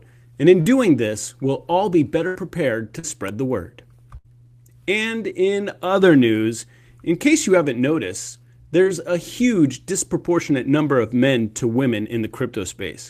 and in doing this, we'll all be better prepared to spread the word. And in other news, in case you haven't noticed, there's a huge disproportionate number of men to women in the crypto space.